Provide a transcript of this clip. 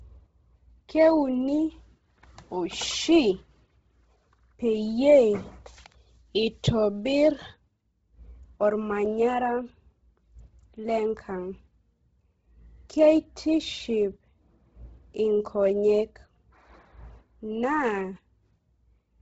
keuni oshii peyie itobir ormanyara lekang' . Keitiship inkonyek naa